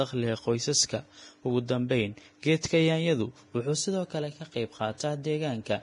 dakhliga qoysaska. Ugu dambayn, geedka yaanyadu wuxuu sidoo kale ka qayb qaataa deegaanka.